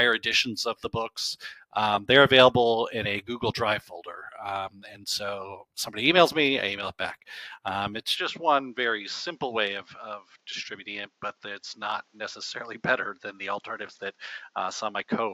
editions of the books. Um, they're available in a Google Drive folder. Um, and so somebody emails me, I email it back. Um, it's just one very simple way of, of distributing it, but it's not necessarily better than the alternatives that uh, some of my co